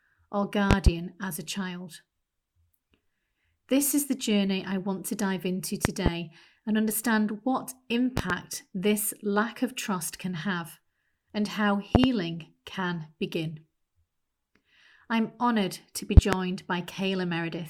or guardian as a child? This is the journey I want to dive into today and understand what impact this lack of trust can have and how healing can begin. I'm honoured to be joined by Kayla Meredith,